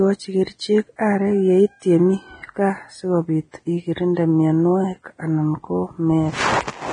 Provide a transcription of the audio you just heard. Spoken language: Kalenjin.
igochi kericheek areek yeit yemi/Gaa sikobiit igirinde mianwek anan ko meet.